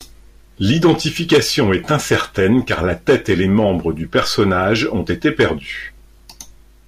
L'identification est incertaine car la tête et les membres du personnage ont été perdus.